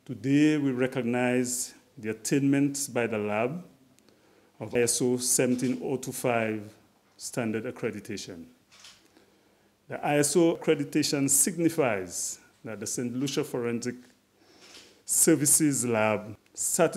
Today we recognize the attainment by the lab of ISO 17025 standard accreditation. The ISO accreditation signifies that the St. Lucia Forensic Services Lab